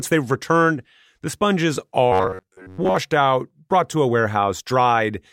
they've returned, the sponges are washed out, brought to a warehouse, dried,